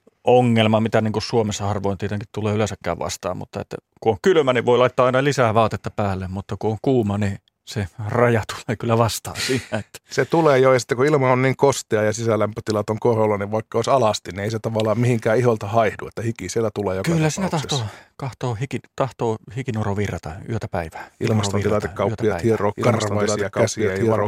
ongelma, mitä niin kuin Suomessa harvoin tietenkin tulee yleensäkään vastaan, mutta että kun on kylmä, niin voi laittaa aina lisää vaatetta päälle, mutta kun on kuuma, niin se raja tulee kyllä vastaan siinä. Että. Se tulee jo, ja sitten kun ilma on niin kostea ja sisälämpötilat on koholla, niin vaikka olisi alasti, niin ei se tavallaan mihinkään iholta haihdu, että hiki siellä tulee joka Kyllä siinä tahtoo, tahtoo, hiki, tahtoo hikinoro virrata yötä päivää. Ilmastontilaitekauppiat hieroo karvaisia käsiä ja varmaan